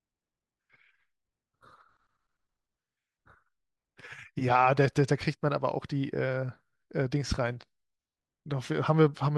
Ja, da, da, da kriegt man aber auch die äh, äh, Dings rein, Doch, wir, haben wir, haben wir